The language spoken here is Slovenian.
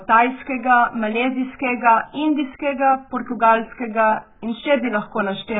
tajskega, malezijskega, indijskega, portugalskega in še bi lahko našteval.